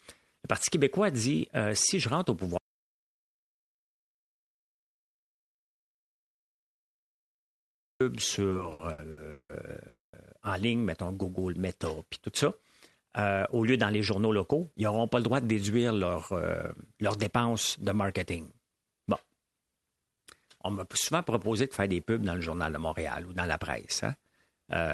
Le Parti québécois dit euh, si je rentre au pouvoir, pub sur en ligne, mettons Google, Meta, puis tout ça, au lieu dans les journaux locaux, ils n'auront pas le droit de déduire leurs dépenses de marketing. Bon. On m'a souvent proposé de faire des pubs dans le Journal de Montréal ou dans la presse. Hein?